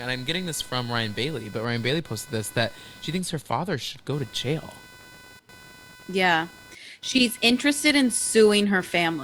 and I'm getting this from Ryan Bailey, but Ryan Bailey posted this that she thinks her father should go to jail. Yeah. She's interested in suing her family.